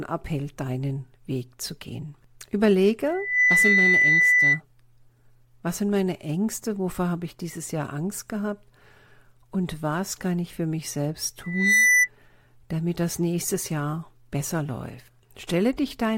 abhält, deinen Weg zu gehen. Überlege, was sind meine Ängste? Was sind meine Ängste? Wovor habe ich dieses Jahr Angst gehabt? Und was kann ich für mich selbst tun, damit das nächstes Jahr besser läuft? Stelle dich deinen